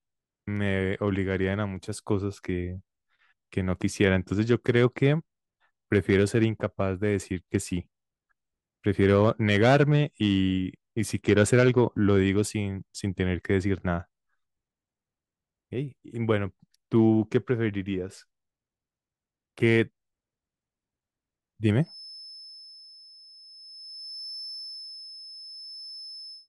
me obligarían a muchas cosas que, que no quisiera. Entonces yo creo que prefiero ser incapaz de decir que sí. Prefiero negarme y, y si quiero hacer algo, lo digo sin, sin tener que decir nada. Ey, Y bueno, ¿tú qué preferirías? ¿Qué? Dime.